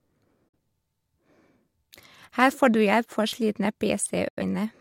Her får du hjelp for slitne PC-øyne.